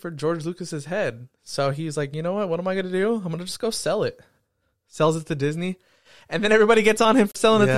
for George Lucas's head. So he's like, you know what? What am I going to do? I'm going to just go sell it sells it to Disney, and then everybody gets on him for selling yeah.